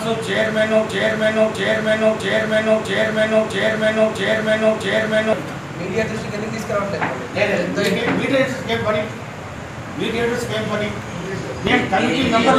chairman జరుగుతాం media దృష్టికి ఎందుకు తీసుకురావట్లేదు media